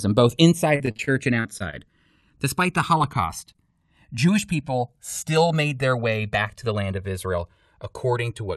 both inside the church and outside, despite the Holocaust, Jewish people still made their way back to the land of Israel according to what